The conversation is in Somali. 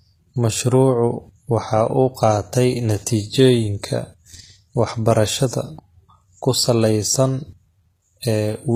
mashruucu waxa uu qaatay Natiijooyinka Waxbarashada ku salaysan ee